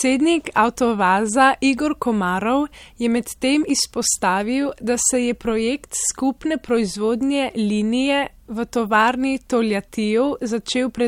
Predsednik Avtovaza Igor Komarov je medtem izpostavil, da se je projekt skupne proizvodne linije v tovarni v Toljatiju začel pred